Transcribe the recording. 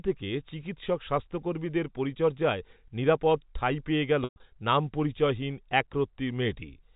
থেকে চিকিত্সক স্বাস্থ্যকর্মীদের পরিচর্যায় নিরাপদ, ঠাঁই পেয়ে গেল, নামপরিচয়হীন, একরত্তি মেয়েটি